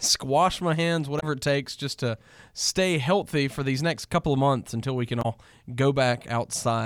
wash my hands, whatever it takes, just to stay healthy for these next couple of months until we can all go back outside